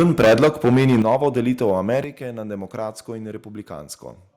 Njun predlog pomeni novo delitev Amerike na demokratsko in republikansko.